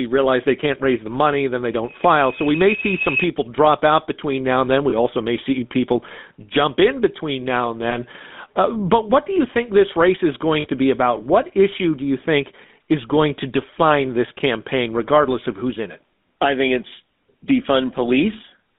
realize they can't raise the money, then they don't file. So we may see some people drop out between now and then. We also may see people jump in between now and then. Uh, but what do you think this race is going to be about? What issue do you think is going to define this campaign, regardless of who's in it? I think it's defund police,